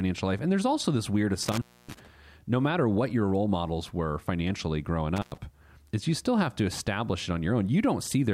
financial life. And there's also this weird no matter what your role models were financially growing up, is you still have to establish it on your own. You don't see their